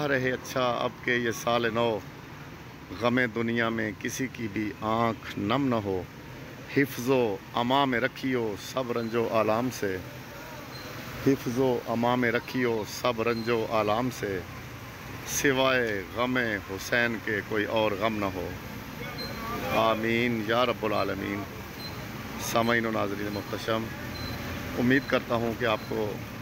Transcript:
رہے اچھا اب کے یہ سال نو غم دنیا میں کسی کی بھی آنکھ نم نہ ہو حفظ و اما میں رکھیو سب رنج و عالام سے حفظ و اما میں رکھیو سب رنج و عالام سے سوائے غم حسین کے کوئی اور غم نہ ہو آمین یا رب العالمین سامعین و ناظرین محتشم امید کرتا ہوں کہ آپ کو